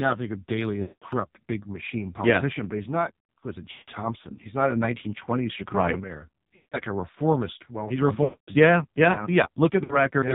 now think of Daley corrupt big machine politician, yeah. but he's not. Was it Jim Thompson? He's not a 1920s Chicago right. mayor he's a reformist. Well, he's reformist. Yeah, yeah, yeah, yeah. Look at the record.